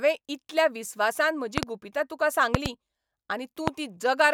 इतल्या विस्वासान म्हजीं गुपितां तुका सांगलीं. आनी तूं तीं जगार